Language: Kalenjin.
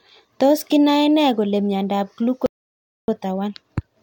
Tos kinae nee kole miondop glucose transporter 1